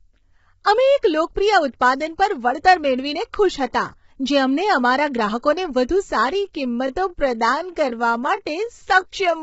અમે એક લોકપ્રિય ઉત્પાદન પર વળતર મેળવીને ખુશ હતા, જે અમને અમારા ગ્રાહકોને વધુ સારી કિંમતો પ્રદાન કરવા માટે સક્ષમ